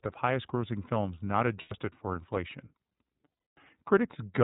of highest grossing films not adjusted for inflation. Critics